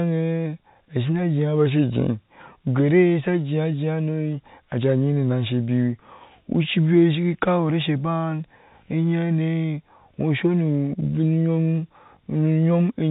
eye a shina jɛɛa baa ashe jɛɛi uhei eye sha jɛɛa baa ashe jɛɛi ugeri eye sha jɛɛa a jɛɛa hanoi, aja nyii ni enan she biwi, icibi shi kawo u reshi eban eye hank no shonu ubin nyom nu nyoma